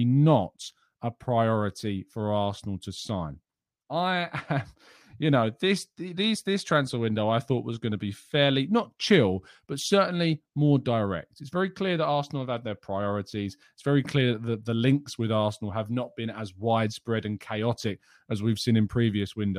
not a priority for Arsenal to sign. I am you know, this these this transfer window I thought was going to be fairly not chill, but certainly more direct. It's very clear that Arsenal have had their priorities. It's very clear that the links with Arsenal have not been as widespread and chaotic as we've seen in previous windows.